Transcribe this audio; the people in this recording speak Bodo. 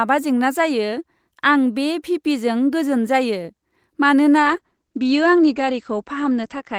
माबा जेंना जायो, आं बे भि.पि.जों गोजोन जायो, मानोना बियो आंनि गारिखौ फाहामनो थाखाय